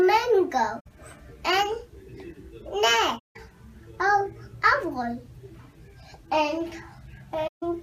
mango, and net, Oh, apple, and, and